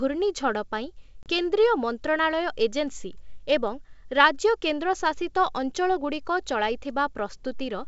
ଘୂର୍ଣ୍ଣିଝଡ ପାଇଁ କେନ୍ଦ୍ରୀୟ ମନ୍ତ୍ରଣାଳୟ ଏଜେନ୍ସି ଏବଂ ରାଜ୍ୟ କେନ୍ଦ୍ର ଶାସିତ ଅଞ୍ଚଳଗୁଡ଼ିକ ଚଳାଇଥିବା ପ୍ରସ୍ତୁତିର